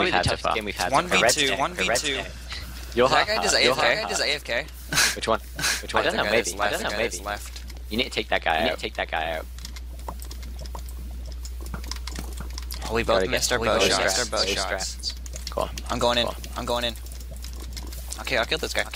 the toughest game we've had so far. It's 1v2. Your that guy does AFK? Which one? I don't other know, guy maybe. left. You need to take that guy out. Oh, we both missed our bow shots. strats. Cool. I'm going in. Okay,